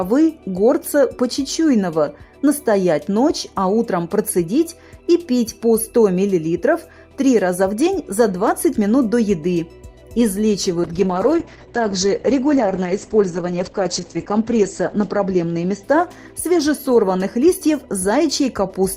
травы горца почечуйного, настоять ночь, а утром процедить и пить по 100 мл три раза в день за 20 минут до еды. Излечивают геморрой также регулярное использование в качестве компресса на проблемные места свежесорванных листьев заячьей капусты